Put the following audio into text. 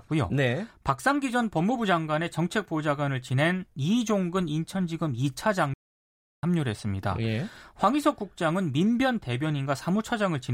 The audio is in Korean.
맡았고요. 네. 박상기 전 법무부 장관의 정책보좌관을 지낸 이종근 인천지검 2차장도 합류를 했습니다. 예. 황희석 국장은 민변 대변인과 사무처장을